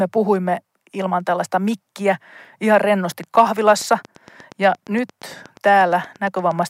me puhuimme ilman tällaista mikkiä ihan rennosti kahvilassa. Ja nyt täällä näkövammaisten